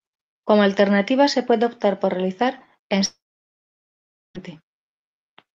Como alternativa se puede optar por realizar ensayos diferente.